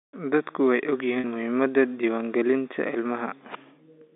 Dadku way ogyihiin muhiimada diwaan galinta ilmaha.